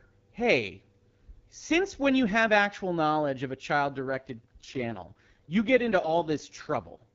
hey, since when you have actual knowledge of a child directed channel, you get into all this trouble